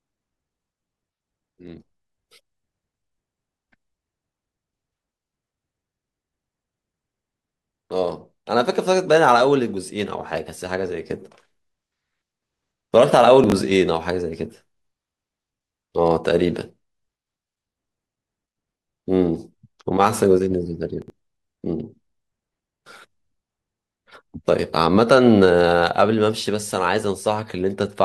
اه انا فاكر اتفرجت باين على اول الجزئين او حاجه بس حاجه زي كده اتفرجت على اول جزئين او حاجه زي كده اه تقريبا امم هما احسن جزئين نزلوا تقريبا امم طيب عامة آه، قبل ما امشي بس انا عايز انصحك ان انت فعلا